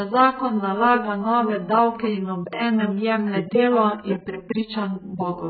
zakon nalaga nove davke in obenem jemlje delo, je prepričan